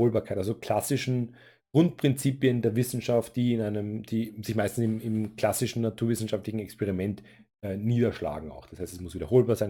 Wiederholbarkeit, also klassischen Grundprinzipien der Wissenschaft, die in einem, die sich meistens im, im klassischen naturwissenschaftlichen Experiment äh, niederschlagen auch. Das heißt, es muss wiederholbar sein,